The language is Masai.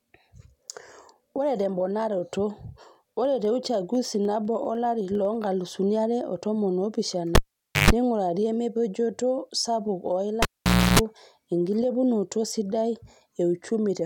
Ore temponaroto, ore te uchungusi nabo olari le 2017.neingurari emopojoto sapuk oila enkilepunoto sidai e uchumi